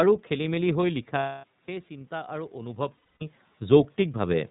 আৰু খেলিমেলি হৈ লিখাই সেই চিন্তা আৰু অনুভৱখিনি যৌক্তিকভাৱে